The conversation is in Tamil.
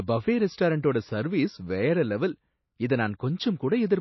பஃபே ரெஸ்டாரண்டோட சர்வீஸ் வேற லெவல், இத நான் கொஞ்சம் கூட